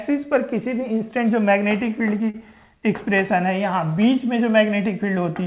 axis पर किसी भी इंस्टेंट जो मैग्नेटिक फील्ड की एक्सप्रेशन है यहाँ बीच में जो मैग्नेटिक फील्ड होती